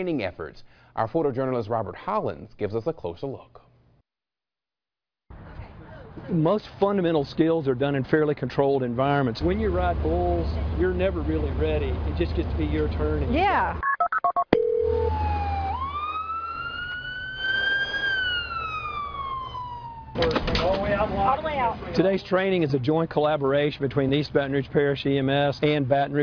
efforts. Our photojournalist Robert Hollins gives us a closer look. Most fundamental skills are done in fairly controlled environments. When you ride bulls, you're never really ready. It just gets to be your turn. Yeah. Today's training is a joint collaboration between East Baton Rouge Parish EMS and Baton